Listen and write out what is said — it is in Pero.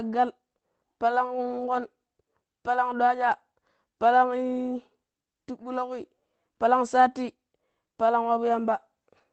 leggal, palang ƙon, palan dwaaja, palang i tuɓɓulo̱ kui, palang sati, palang wabu yamba.